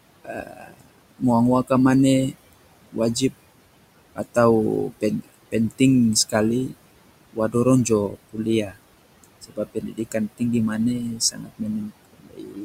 ngowa ngowaka mane wajib atau pe- penting skali wa dorong jo kuliah. Sebab pendidikan tinggi mane i sangat menentu i